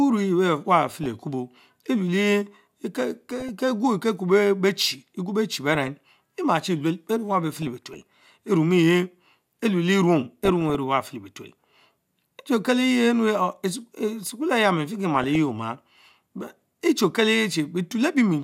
erue wahh feh le akubo Sene le keegwu Ekeh areku I bechie, egwe bechie beren Emachie quel behmechie wap 'befelle betuel, fimuesh elue le erung, Erung beruch wahh befele betuel., Eche Keleyieh nrue hoh Esukuel aya mifiki maleyie oh mas, but esheh kel ergie chich Keleyie ni betul ebie mie